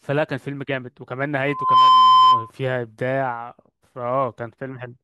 فلا كان فيلم جامد وكمان نهايته كمان م- فيها ابداع فاه كان فيلم حلو